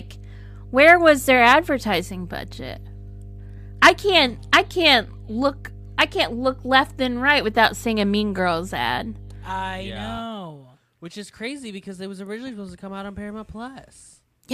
where was their advertising budget? I can't, I can't look, I can't look left and right without seeing a Mean Girls ad. I yeah. know, which is crazy because it was originally supposed to come out on Paramount Plus.